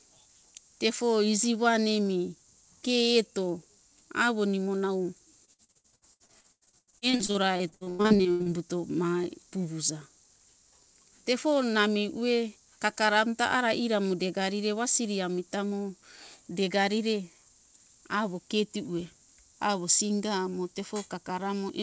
fefo iji wan imi ke eto awo nimo nau enjo ra eto mane umbuto ma puvuza tefo nami uwe kakara amta ara ira mo degarire wasiri amita mo degarire awo keti uwe awo singa amo tefo kakara mo